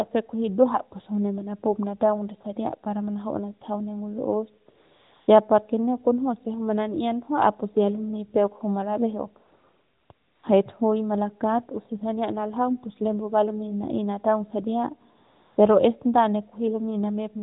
se kunji ndua pues juy ne manapup manataun re saria para manaju'u manatsajau ne ngul'us ya parque neuk kunju se juy manan'ia njua pus ya lumey peuk juy malabejeu jay juy malakat y se sana naljaung lembe va lumey manaey manataung saria pero es nda ne kunji lumey manamep